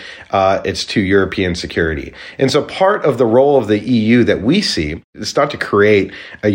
uh, it's to European security. And so part of the role of the EU that we see is not to create a